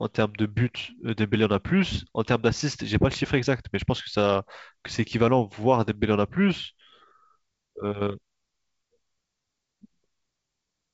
en termes de buts, euh, Dembélé en a plus. En termes d'assists, j'ai pas le chiffre exact, mais je pense que ça, que c'est équivalent, voire Dembélé en a plus. Euh,